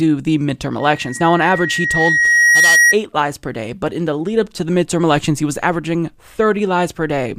to the midterm elections. Now, on average, he told about eight lies per day, but in the lead up to the midterm elections, he was averaging 30 lies per day.